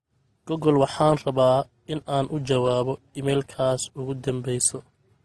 google waxaan rabaa in aan u jawaabo iimaylkaas ugu dhambeyso